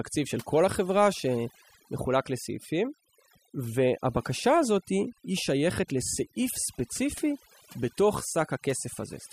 תקציב של כל החברה שמחולק לסעיפים, והבקשה הזאת היא שייכת לסעיף ספציפי בתוך שק הכסף הזה. זאת